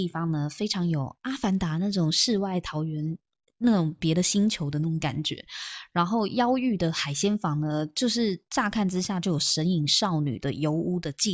方呢，非常有阿凡达那种世外桃源。那种别的星球的那种感觉，然后妖域的海鲜坊呢，就是乍看之下就有神隐少女的油污的既